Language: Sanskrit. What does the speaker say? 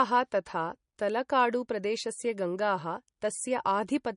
तथा तलाकाडुप्रदेशस्य गङ्गाः, तस्य आधिपत्यम्